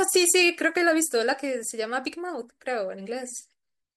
sí, sí, creo que la he visto, la que se llama Big Mouth, creo, en inglés.